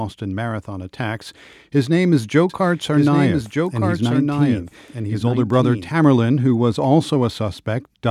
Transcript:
Boston Marathon attacks. His name is Dzhokhar Tsarnaev, and he's 19. His older brother Tamerlan, who was also a suspect,